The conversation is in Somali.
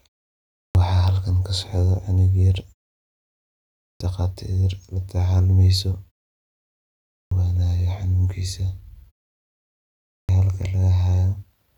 Waxa halkan kasocdo cunug yar dhaqatiir latacaleyso laoganayo xanunkisa halka lagahayo